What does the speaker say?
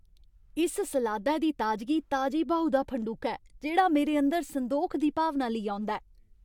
इस सलादै दी ताजगी ताजी ब्हाऊ दा फंडूका ऐ जेह्ड़ा मेरे अंदर संदोख दी भावना लेई औंदा ऐ।